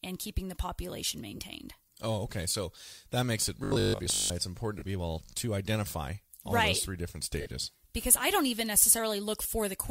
and keeping the population maintained. Oh, okay. So that makes it really obvious why it's important be able to identify all right. those three different stages. Because I don't even necessarily look for the